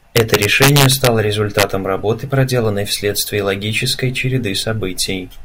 Это решение стало результатом работы, проделанной вследствие логической череды событий.